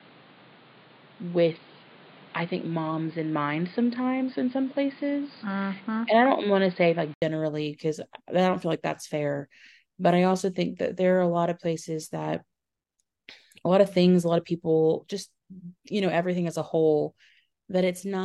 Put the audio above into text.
with I think moms in mind sometimes in some places. Uh-huh. And I don't want to say like generally because I don't feel like that's fair. But I also think that there are a lot of places that a lot of things, a lot of people, just, you know, everything as a whole, that it's